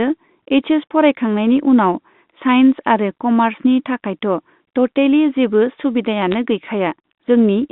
H S फरायखांनायनि उनाव science आरो क'मार्सनि थाखायथ' टुटेलि जेब्बो सुबिदायानो गैखाया, जोंनि